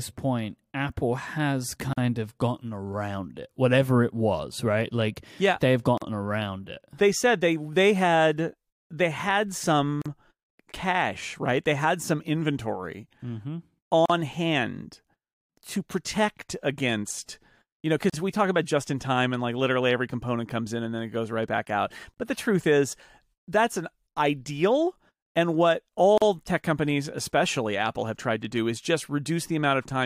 point, Apple has kind of gotten around it, whatever it was, right? Like, yeah. they've gotten around it. They said they they had they had some cash, right? They had some inventory mm-hmm. on hand to protect against you know, because we talk about just in time and like literally every component comes in and then it goes right back out. But the truth is, that's an ideal. And what all tech companies, especially Apple, have tried to do is just reduce the amount of time